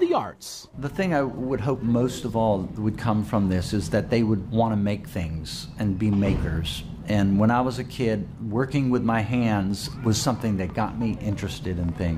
the arts. The thing I would hope most of all would come from this is that they would want to make things and be makers and when I was a kid, working with my hands was something that got me interested in things.